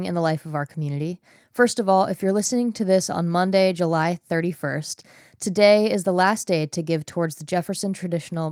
in the life of our community. First of all, if you're listening to this on Monday, July 31st, today is the last day to give towards the Jefferson Traditional